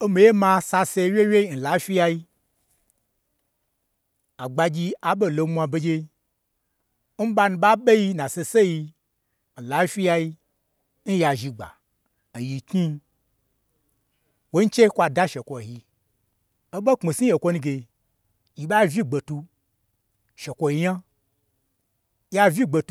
n miye ma sase wye wyei n lafyiyai, agbagyi aɓo lo lon mwa begye n ɓa nu ɓa ɓe yi n na sese yi, na lafyila yi n ya shigba nyi knyii, kwon che kwa da shekwo yi. Oɓo kpmisniyi okwo ni ge, yi ɓauyi gbetwu, she kwo yi nya, ya uyi gbetweu